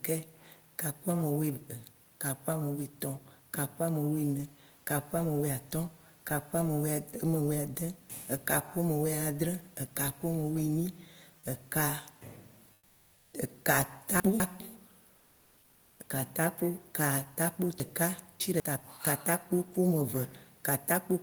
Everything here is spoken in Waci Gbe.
ka ku ame wuieve, ka ku ame wuietɔ̃, ka ku ame wuiene, ka ku ame wuiatɔ̃, ka ku ame wuiade, ka ku ame wuiãdrẽ, ka ku ame wuienyi, eka ku ame wuiasieke, katakpo Katakpo ti ɖeka, katakpo ku ameve, katakpo